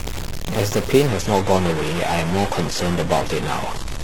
as the pain has not gone away I am more concerned about it now